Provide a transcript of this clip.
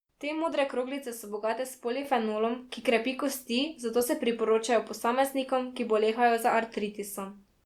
Te modre kroglice so bogate s polifenolom, ki krepi kosti, zato se priporočajo posameznikom, ki bolehajo za artritisom.